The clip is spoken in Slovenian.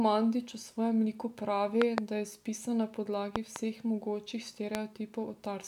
Mandić o svojem liku pravi, da je izpisan na podlagi vseh mogočih stereotipov o